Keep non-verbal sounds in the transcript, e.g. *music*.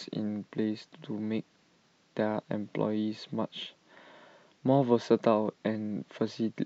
in place to make their employees much more versatile and *unintelligible*